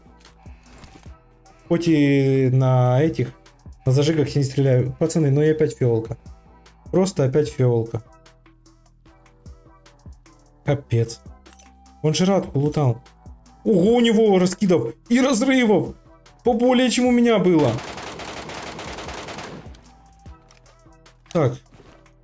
Хоть и на этих, на зажигах я не стреляю. Пацаны, но и опять фиолка. Просто опять фиолка. Капец. Он же радку лутал. Ого, у него раскидов и разрывов. Поболее, чем у меня было. Так.